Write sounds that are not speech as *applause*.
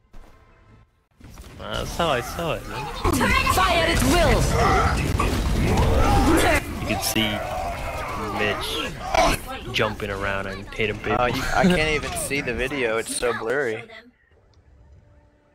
Uh, that's how I saw it, man. Fire at will! You can see Mitch jumping around and hitting people. Oh, I can't *laughs* even see the video, it's so blurry.